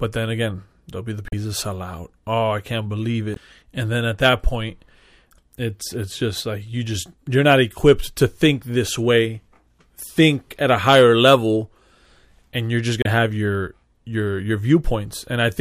but then again, there'll be the he's a sellout. Oh, I can't believe it. And then at that point, it's it's just like you just you're not equipped to think this way, think at a higher level, and you're just gonna have your your your viewpoints. And I think